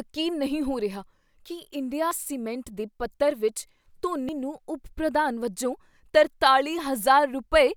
ਯਕੀਨ ਨਹੀਂ ਹੋ ਰਿਹਾ ਕੀ ਇੰਡੀਆ ਸੀਮੈਂਟ ਦੇ ਪੱਤਰ ਵਿੱਚ ਧੋਨੀ ਨੂੰ ਉਪ ਪ੍ਰਧਾਨ ਵਜੋਂ ਤਰਤਾਲ਼ੀ ਹਜ਼ਾਰ ਰੁਪਏ,